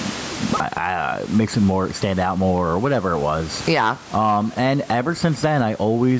makes it more stand out more or whatever it was. Yeah. Um, and ever since then, I always